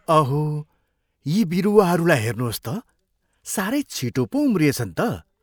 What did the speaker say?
अहो, यी बिरुवाहरूलाई हेर्नुहोस् त, साह्रै छिटो पो उम्रिएछन् त।